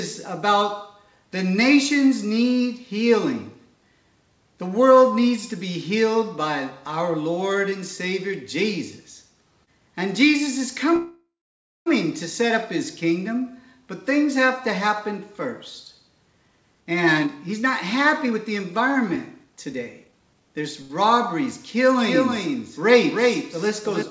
is about the nations need healing. The world needs to be healed by our Lord and Savior Jesus. And Jesus is coming to set up his kingdom, but things have to happen first. And he's not happy with the environment today. There's robberies, killings, rapes, the list goes